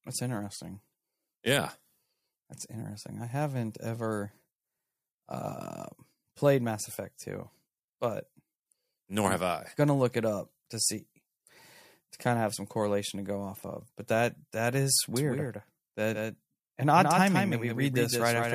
That's interesting. Yeah. That's interesting. I haven't ever uh, played Mass Effect 2, but nor have I. Gonna look it up to see to kind of have some correlation to go off of. But that that is weird. That an odd timing that we read this right after